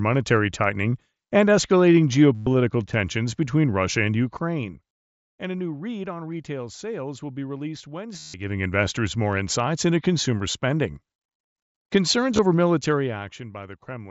monetary tightening and escalating geopolitical tensions between Russia and Ukraine. And a new read on retail sales will be released Wednesday, giving investors more insights into consumer spending. Concerns over military action by the Kremlin